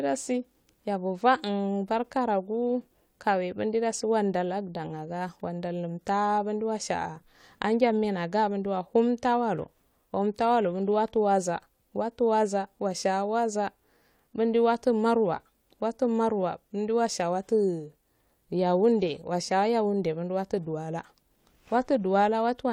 dasi enfu barka rogu kowandi dasi wadda laddan aga wandda unttah munduwa sha'ah annjamenna ahn homttawalo homttawalo gu mudu waza wattu waza washa waza mundu watty marwa wattu marwa umdu wash'a wattu vawindde washa yawindde do mattu duwala wattu duwala wattu